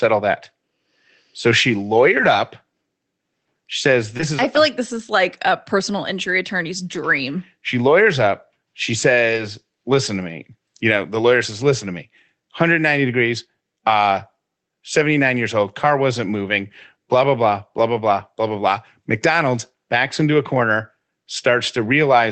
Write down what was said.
settle that. So she lawyered up. She says, This is. I feel like this is like a personal injury attorney's dream. She lawyers up. She says, Listen to me. You know, the lawyer says, Listen to me. 190 degrees, uh, 79 years old, car wasn't moving, blah, blah, blah, blah, blah, blah, blah, blah, blah. McDonald's backs into a corner, starts to realize